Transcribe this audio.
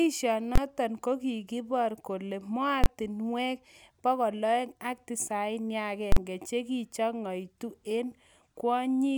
Chigilishonotok kokiipor kole mootinwek 291 chekiyachekitu eng kwonyik